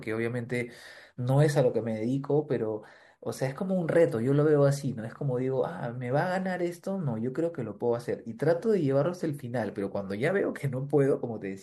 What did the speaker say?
obviamente no es a lo que me dedico, pero, o sea, es como un reto, yo lo veo así, ¿no? Es como digo, ah, ¿me va a ganar esto? No, yo creo que lo puedo hacer, y trato de llevarlo hasta el final, pero cuando ya veo que no puedo, como te